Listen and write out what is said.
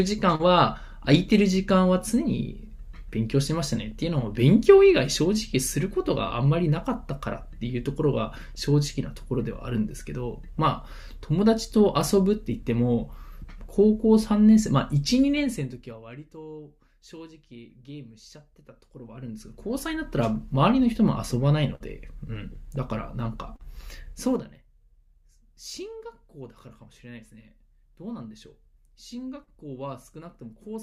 時間は、空いてる時間は常に勉強してましたね。っていうのも、勉強以外正直することがあんまりなかったからっていうところが正直なところではあるんですけど、まあ、友達と遊ぶって言っても、高校3年生、まあ1、2年生の時は割と正直ゲームしちゃってたところはあるんですが、高3になったら周りの人も遊ばないので、うん。だからなんか、そうだね。進学校だからかもしれないですね。どうなんでしょう。進学校は少なくとも高